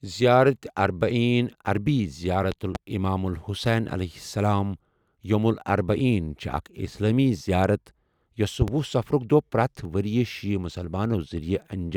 زیارت اربعین ، عربی زيارة الإمام الحسين عليہ السلام ، يوم الأربعين، چھے اَکھ اسلامی زیارت یوسہ ۄہُ صفرک دوہ پرتھ وریہ شیعہ مسلمانو ذریہ